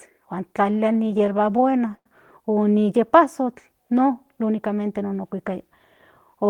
huan tlalilia ni herbabuena o ni yepazol non únicamente non ukuikaya